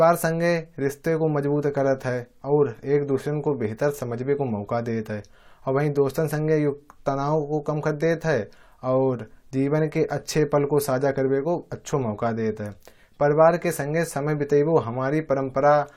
संग रिश्ते को मजबूत करता है। और एक दूसरे को बेहतर समझने का मौका देता है। और वही दोस्तों संग युक्त तनाव को कम कर देता है। और जीवन के अच्छे पल को साझा करने का अच्छा मौका देता है। परिवार के संगित समय बिताना हमारी परंपरा।